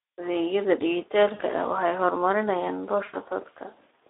Adeegyada dijitaalka ah waxay horumariyaan nolosha dadka.